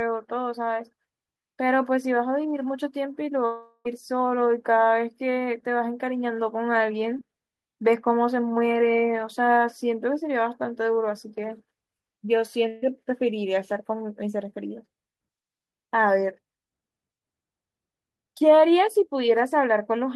todo, ¿sabes? Pero pues si vas a vivir mucho tiempo y lo vivir solo y cada vez que te vas encariñando con alguien, ves cómo se muere, o sea, siento que sería bastante duro, así que yo siento que preferiría estar con mis seres queridos. A ver, ¿qué harías si pudieras hablar con los